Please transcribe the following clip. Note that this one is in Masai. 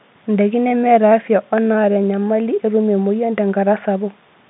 Ndaikin nemeeta afia onaata enyamali etum emoyian tenkata sapuk.